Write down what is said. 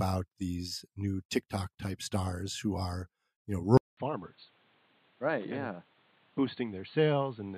about these new TikTok type stars who are, you know, rural farmers. Right. Yeah. Boosting their sales and